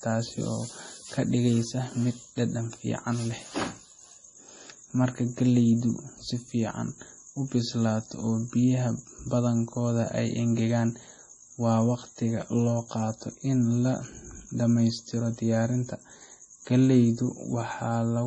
taas oo ka dhigaysa mid dhadhan fiican leh. Marka galleydu si fiican u bislaato oo biyihii badankood ay engegaan, waa waqtiga loo qaato in la dhameystiro diyaarinta. Galleyda waxaa lagu